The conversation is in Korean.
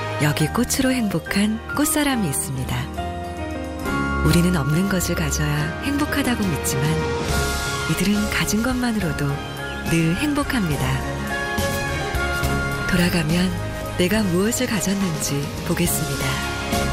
여기 꽃으로 행복한 꽃사람이 있습니다. 우리는 없는 것을 가져야 행복하다고 믿지만 이들은 가진 것만으로도 늘 행복합니다. 돌아가면 내가 무엇을 가졌는지 보겠습니다.